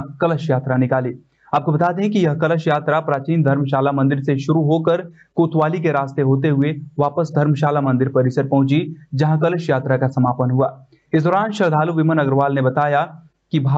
कलश यात्रा निकाली आपको बता दें कि यह कलश यात्रा प्राचीन धर्मशाला मंदिर से शुरू होकर कोतवाली के रास्ते होते हुए वापस धर्मशाला मंदिर परिसर पहुंची जहाँ कलश यात्रा का समापन हुआ इस दौरान श्रद्धालु विमन अग्रवाल ने बताया की